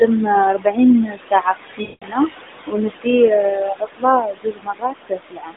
نخدم ربعين ساعة في السيمانة و ندي عطلة زوج مرات في العام.